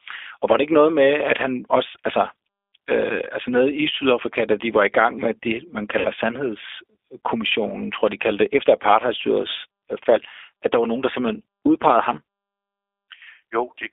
Og var det ikke noget med, at han også, altså, øh, altså nede i Sydafrika, da de var i gang med det, man kalder sandhedskommissionen, tror de kaldte det, efter apartheidstyrets øh, fald, at der var nogen, der simpelthen udpegede ham? Jo, det